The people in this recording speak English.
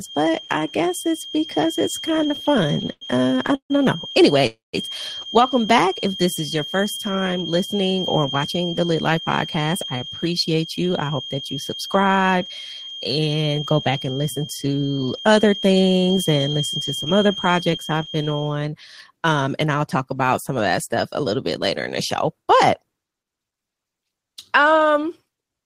But I guess it's because it's kind of fun. Uh, I don't know. Anyways, welcome back. If this is your first time listening or watching the Lit Life podcast, I appreciate you. I hope that you subscribe and go back and listen to other things and listen to some other projects I've been on. Um, and I'll talk about some of that stuff a little bit later in the show. But um